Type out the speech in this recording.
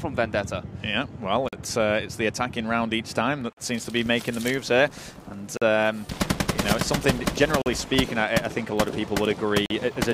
from Vendetta. Yeah, well, it's uh, it's the attacking round each time that seems to be making the moves here. And... Um, you know, it's something, generally speaking, I, I, think a lot of people would agree, as a